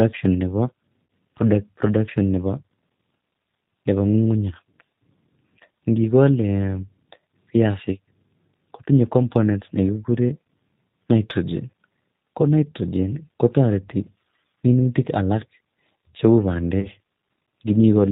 production neboo ngungunyaat, ngigool eeh kotinye components negigureen nitrogen ko nitrogen kotoreti minutik alaak cheuu bandeek inyigool